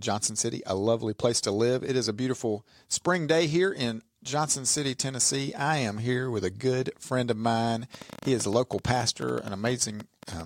Johnson City a lovely place to live. It is a beautiful spring day here in Johnson City, Tennessee. I am here with a good friend of mine. He is a local pastor, an amazing um,